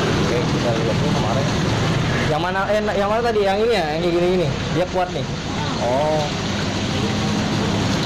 oke kita lihat tuh kemarin yang mana eh yang mana tadi yang ini ya yang gini gini dia kuat nih oh